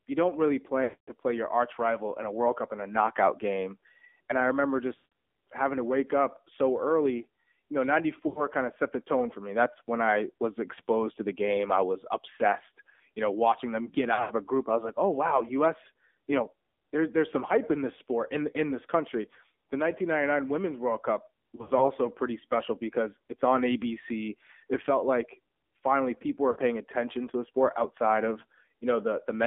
you don't really plan to play your arch rival in a World Cup in a knockout game, and I remember just having to wake up so early you know, 94 kind of set the tone for me. That's when I was exposed to the game. I was obsessed, you know, watching them get out of a group. I was like, oh, wow, US, you know, there, there's some hype in this sport, in, in this country. The 1999 Women's World Cup was also pretty special because it's on ABC. It felt like finally people were paying attention to the sport outside of, you know, the, the